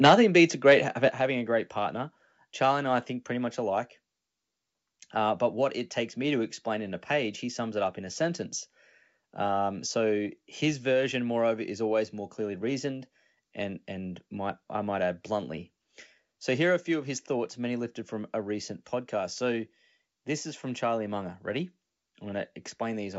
nothing beats a great having a great partner. Charlie and I think pretty much alike. Uh, but what it takes me to explain in a page, he sums it up in a sentence. Um, so his version, moreover, is always more clearly reasoned, and and might I might add bluntly. So here are a few of his thoughts, many lifted from a recent podcast. So this is from Charlie Munger. Ready? I'm going to explain these.